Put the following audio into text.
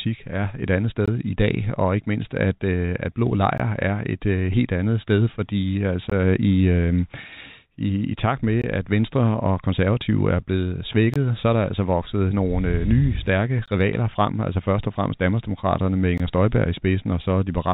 politik er et andet sted i dag, og ikke mindst, at, øh, at blå lejr er et øh, helt andet sted, fordi altså i... Øh, i, i takt med, at Venstre og Konservative er blevet svækket, så er der altså vokset nogle øh, nye, stærke rivaler frem. Altså først og fremmest Danmarksdemokraterne med Inger Støjberg i spidsen, og så Liberal